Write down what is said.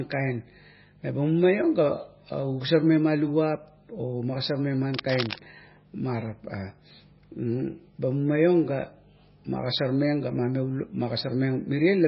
kaen, leba mmumaiong ga ugosormeng man kaen marap ba ba mumaiong ga magosormeng ga ma meuluan ga magosormeng mirie la